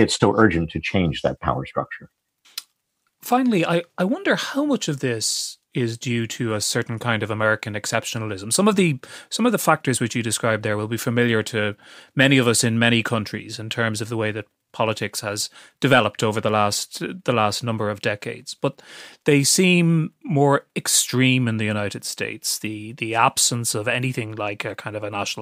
it's so urgent to change that power structure. Finally, I, I wonder how much of this is due to a certain kind of American exceptionalism. Some of the some of the factors which you described there will be familiar to many of us in many countries in terms of the way that politics has developed over the last the last number of decades. But they seem more extreme in the United States. The the absence of anything like a kind of a national